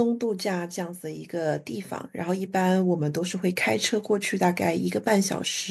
松度假这样子的一个地方。然后一般我们都是会开车过去，大概一个半小时，